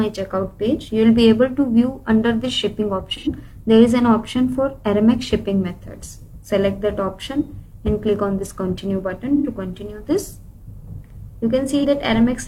my checkout page. You'll be able to view under the shipping option. There is an option for Aramex shipping methods. Select that option and click on this continue button to continue this. You can see that Aramex